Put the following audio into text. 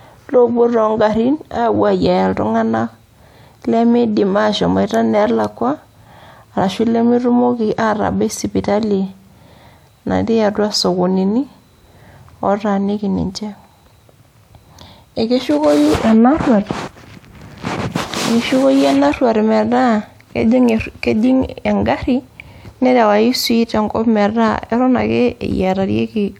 oopuo toonkarin ayia iltunganak lemeidim aashomoita ineelakua, ashu lemetumoki aatabai sipitali natii atua isokonini, otaaniki ninche. Ekeshukoi ena rruat metaa kejing enkarri, nerewayi sii tenkop metaa eton ake eyiatarieki